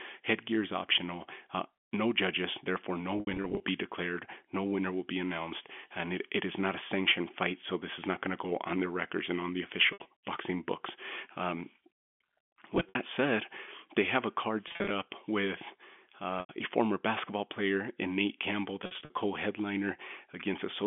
headgear is optional. Uh, no judges, therefore no winner will be declared, no winner will be announced, and it, it is not a sanctioned fight, so this is not going to go on the records and on the official boxing books. Um, with that said, they have a card set up with uh, a former basketball player, and Nate Campbell. That's the co-headliner against a